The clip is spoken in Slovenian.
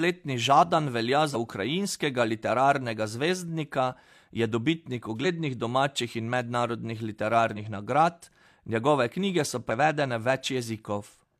Žadan velja za ukrajinskega literarnega zvezdnika, je dobitnik uglednih domačih in mednarodnih literarnih nagrad, njegove knjige so prevedene v več jezikov.